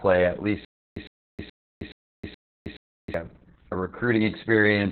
play at least a, a recruiting experience